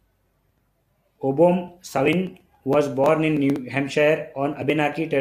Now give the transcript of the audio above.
Obomsawin was born in New Hampshire on Abenaki